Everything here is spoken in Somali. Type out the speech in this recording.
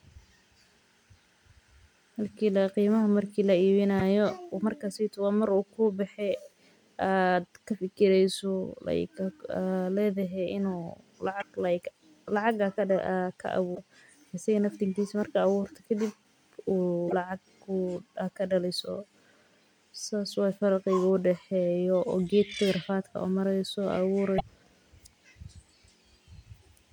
qimaha marka Laa iwinayoh marka saiydo waa marka u ku baxay aad ka figirsoh aad ladahy [lake] ka awurto asaga naftirkis awurtoh kadhib uu lacag ad ka daliso saas waya farqiqa udahayoh ujadka Iyo rafadka umarisoh awurka awuraysoh